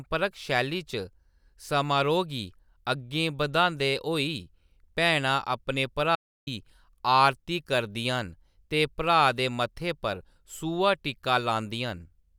पारंपरक शैली च समारोह्‌‌ गी अग्गें बधांदे होई, भैनां अपने भ्राऽ दी आरती करदियां न ते भ्राऽ दे मत्थै पर सूहा टिक्का लांदियां न।